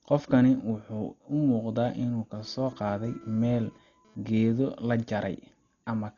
Qofkani wuxuu u muuqdaa inuu kasoo qaaday meel geedo la jaray ama uu